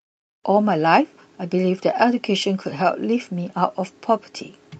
all my life I believed that education could help lift me out of poverty